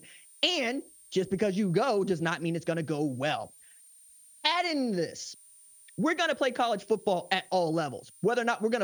And just because you go does not mean it's going to go well. Add in this, we're going to play college football at all levels. Whether or not we're going to